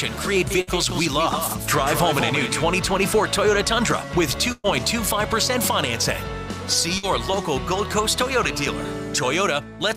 create vehicles we love. Drive home in a new 2024 Toyota Tundra with 2.25% financing. See your local Gold Coast Toyota dealer. Toyota, let's